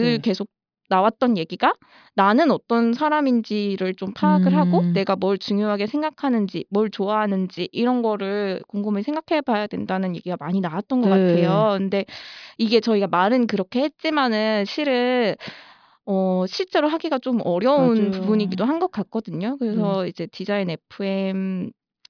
늘 네. 계속 나왔던 얘기가 나는 어떤 사람인지를 좀 파악을 음. 하고 내가 뭘 중요하게 생각하는지 뭘 좋아하는지 이런 거를 곰곰이 생각해 봐야 된다는 얘기가 많이 나왔던 것 네. 같아요. 근데 이게 저희가 말은 그렇게 했지만은 실은 어, 실제로 하기가 좀 어려운 맞아요. 부분이기도 한 것 같거든요. 그래서 음. 이제 디자인 FM